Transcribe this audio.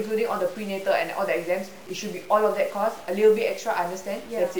including all the prenatal and all the exams it should be all of that cost a little bit extra I understand that's